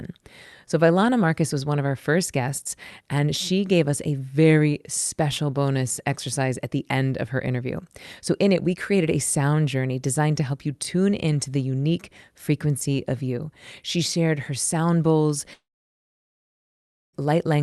So, Vylana Marcus was one of our first guests, and she gave us a very special bonus exercise at the end of her interview. So, in it, we created a sound journey designed to help you tune into the unique frequency of you. She shared her sound bowls, light